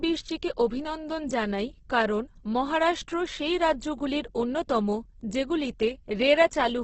ফড়নবিশজিকে অভিনন্দন জানাই, কারণ, মহারাষ্ট্র সেই রাজ্যগুলির অন্যতম, যেগুলিতে রেরা চালু